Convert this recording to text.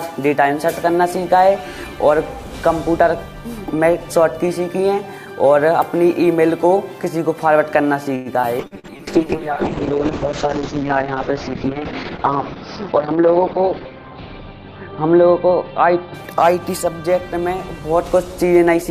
आज data insert करना सीखा है और कंप्यूटर में शॉर्ट की सीखी है और अपनी ईमेल को किसी को फॉरवर्ड करना सीखा है इस चीज़ आदि हम लोगों ने बहुत सारी चीज़ें आज यहाँ पर सीखी हैं और हम लोगों को हम लोगों को आई आईटी सब्जेक्ट में बहुत कुछ चीज़ें नई